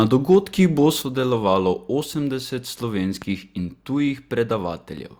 dogodkih bo sodelovalo osemdeset slovenskih in tujih predavateljev.